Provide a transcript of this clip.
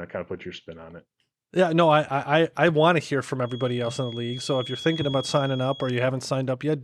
know, kind of put your spin on it. Yeah, no, I I I want to hear from everybody else in the league. So if you're thinking about signing up or you haven't signed up yet,